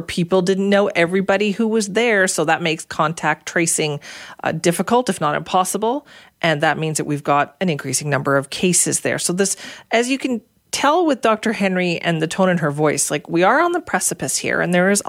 people didn't know everybody who was there. So that makes contact tracing uh, difficult, if not impossible. And that means that we've got an increasing number of cases there. So this, as you can tell with Dr. Henry and the tone in her voice, like we are on the precipice here, and there is a